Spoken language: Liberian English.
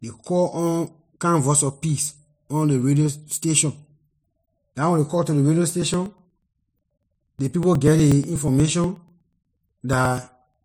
they call on kind voice of peace on ley radio station dah when ley call to ley radio station ley people got ley information dah